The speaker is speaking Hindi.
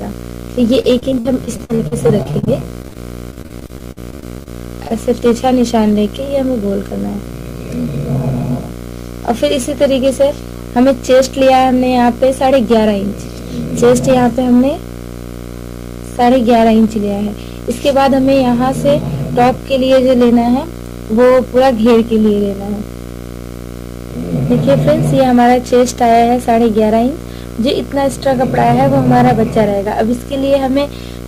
तो ये एक इंच हम इस तरीके से रखेंगे ऐसे तिरछा निशान लेके ये हमें गोल करना है और फिर इसी तरीके से हमें चेस्ट लिया है हमने यहाँ पे साढ़े ग्यारह इंच चेस्ट यहाँ पे हमने साढ़े ग्यारह इंच लिया है इसके बाद हमें यहाँ से टॉप के लिए जो लेना है वो पूरा घेर के लिए लेना है देखिए फ्रेंड्स ये हमारा चेस्ट आया है साढ़े ग्यारह इंच जो इतना एक्स्ट्रा कपड़ा है वो हमारा बच्चा रहेगा अब इसके लिए हमें